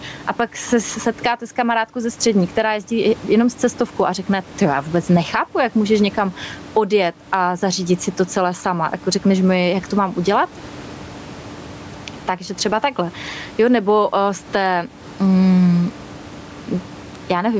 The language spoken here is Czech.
A pak se setkáte s kamarádkou ze střední, která jezdí jenom s cestovkou a řekne, ty já vůbec nechápu, jak můžeš někam odjet a zařídit si to celé sama. Jako řekneš mi, jak to mám udělat? Takže třeba takhle. Jo, nebo eh, jste mm, já nevím,